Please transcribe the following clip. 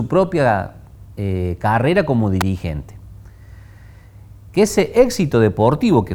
propia eh, carrera como dirigente. Que ese éxito deportivo que